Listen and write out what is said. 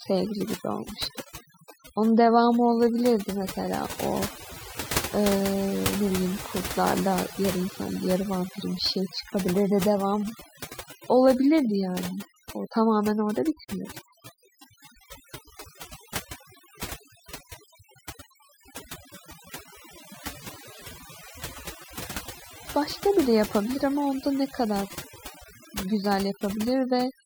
sevgili gibi olmuştu. Onun devamı olabilirdi mesela o eee, ne bileyim kurtlarla yarı insan yarı vampirin bir şey çıkabilirdi devam olabilirdi yani. O tamamen orada bitmiyordu. Başka biri yapabilir ama onda ne kadar güzel yapabilir ve